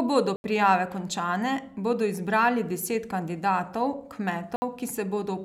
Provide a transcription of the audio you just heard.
bodo prijave končane, bodo izbrali deset kandidatov, kmetov, ki se bodo v